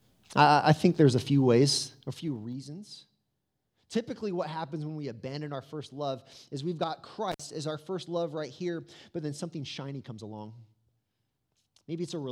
I think there's a few ways, a few reasons. Typically, what happens when we abandon our first love is we've got Christ as our first love right here, but then something shiny comes along. Maybe it's a